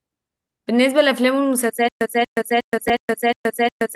بالنسبة للأفلام والمسلسلات